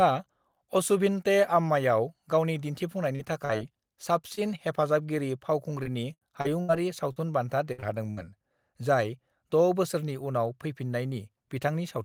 अचुभिन्ते अम्मायाव गावनि दिन्थिफुंनायनि थाखाय साबसिन हेफाजाबगिरि फावखुंग्रिनि हायुंयारि सावथुन बान्था देरहादोंमोन, जाय 6 बोसोरनि उनाव फैफिन्नायनि बिथांनि